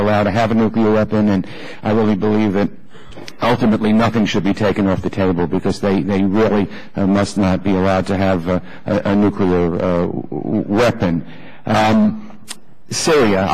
allowed to have a nuclear weapon, and I really believe that ultimately nothing should be taken off the table because they, they really uh, must not be allowed to have uh, a, a, nuclear uh, weapon. Um, Syria.